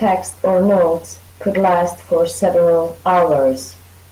text or notes, could last for several hours.